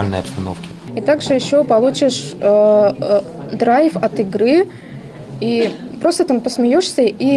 обстановке. И также еще получишь э, э, драйв от игры, и просто там посмеешься и,